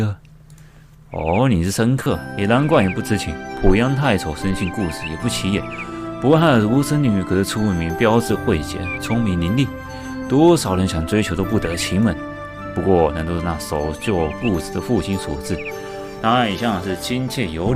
二？哦，你是生客，也难怪你不知情。濮阳太守生性固执，也不起眼，不过他的儒生域可是出名标志慧姐，聪明伶俐，多少人想追求都不得其门。不过，能都是那守旧布子的父亲所致。然一向是亲切有